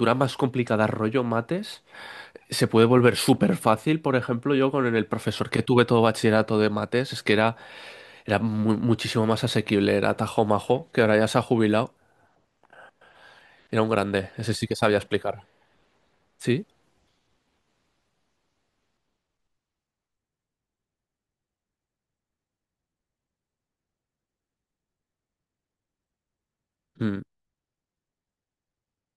más complicada, rollo mates, se puede volver súper fácil. Por ejemplo, yo con el profesor que tuve todo bachillerato de mates, es que era, era mu- muchísimo más asequible, era Tajo Majo, que ahora ya se ha jubilado, era un grande, ese sí que sabía explicar. ¿Sí? Mm.